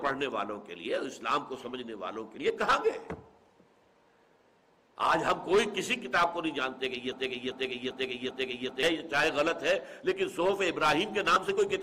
पढ़ने वालों के लिए इस्लाम को समझने वालों के लिए कहां गए आज हम कोई किसी किताब को नहीं जानते कि ये है चाहे गलत है लेकिन सोहफ इब्राहिम के नाम से कोई